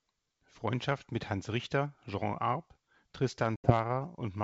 Freundschaft mit Hans Richter, Jean Arp, Tristan Tzara und